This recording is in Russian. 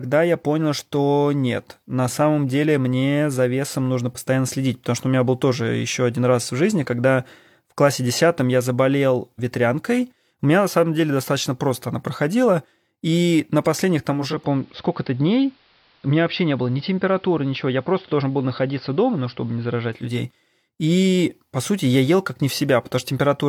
тогда я понял, что нет. На самом деле мне за весом нужно постоянно следить, потому что у меня был тоже еще один раз в жизни, когда в классе 10 я заболел ветрянкой. У меня на самом деле достаточно просто она проходила. И на последних там уже, по сколько-то дней у меня вообще не было ни температуры, ничего. Я просто должен был находиться дома, ну, чтобы не заражать людей. И, по сути, я ел как не в себя, потому что температуры